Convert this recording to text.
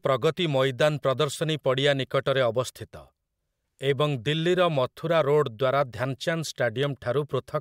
ପ୍ରଗତି ମଇଦାନ୍ ପ୍ରଦର୍ଶନୀ ପଡ଼ିଆ ନିକଟରେ ଅବସ୍ଥିତ, ଏବଂ ଦିଲ୍ଲୀର ମଥୁରା ରୋଡ଼୍ ଦ୍ୱାରା ଧ୍ୟାନଚାନ୍ଦ୍‌ ଷ୍ଟାଡିୟମଠାରୁ ପୃଥକ୍